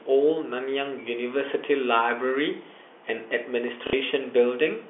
Old Nanyang University Library and Administration Building